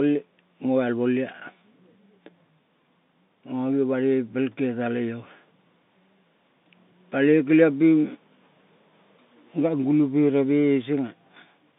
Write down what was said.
mole, ngoial. Ngange banoi piel tieta le io, palos keliong ping gangulu pereme esenga.